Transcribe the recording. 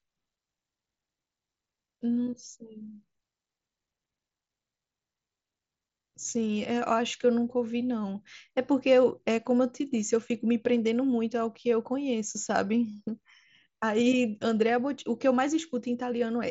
Não sei. Sim, é, eu acho que eu nunca ouvi não. É porque eu, é como eu te disse, eu fico me prendendo muito ao que eu conheço, sabe? Aí Andrea Bot... o que eu mais escuto em italiano é